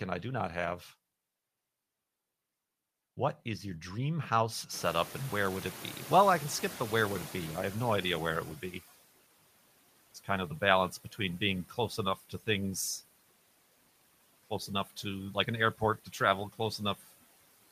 and I do not have. What is your dream house setup and where would it be? Well, I can skip the where would it be. I have no idea where it would be. It's kind of the balance between being close enough to things, close enough to like an airport to travel, close enough